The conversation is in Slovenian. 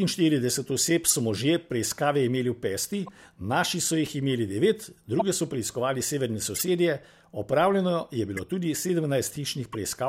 Devetinštirideset oseb so možje preiskave imeli v pesti, naši so jih imeli devet, druge so preiskovali severni sosedje, opravljeno je bilo tudi sedemnajst hišnih preiskav